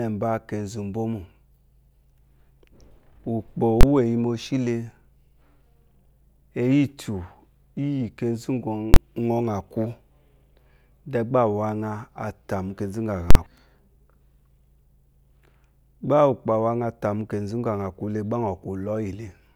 ámɛ́ɛmbá kenzu mbó mô. Ùkpò úwù è yi moshí le e yîtù íyì kenzu uŋɔ ŋa kwu dɛ gbá à wa ŋa a tà mu kenzu úŋgà ŋa àwù. Gbá ùkpò à wa ŋa a tà mu kenzu úŋgà ŋà kwu le gbá ŋɔ̀ kwu ùlɔ́yì le.